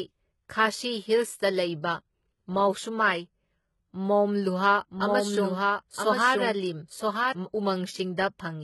ꯈꯥꯁꯤ ꯍꯤꯜꯁꯇ ꯂꯩꯕ ꯃꯧꯁꯃꯥꯏ, ꯃꯧꯝꯂꯨꯍ ꯑꯃꯁꯨꯡ ꯁꯣꯍꯔꯥꯔꯤꯝ ꯎꯃꯪꯁꯤꯡꯗ ꯐꯪꯏ꯫